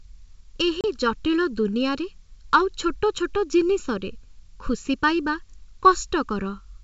ଏହି ଜଟିଳ ଦୁନିଆରେ ଆଉ ଛୋଟ ଛୋଟ ଜିନିଷରେ ଖୁସି ପାଇବା କଷ୍ଟକର।